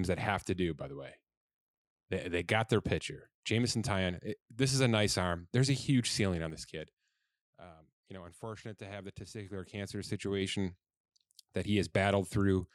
that have to do, by the way. They, they got their pitcher, Jameson Taillon. It, eh, this is a nice arm. There's a huge ceiling on this kid. Um, you know, unfortunate to have the testicular cancer situation that he has battled through.